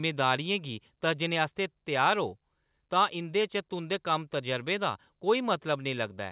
जिम्मेदारियें गी तज्जने आस्तै त्यार ओ, तां इʼदे च तुंʼदे कम्म-तजरबें दा कोई मतलब नेईं लगदा